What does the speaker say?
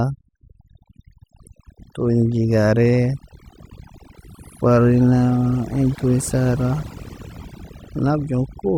tuɲ ɟgarii ɓariɲ naa in tur saara nab ɟo kuulu.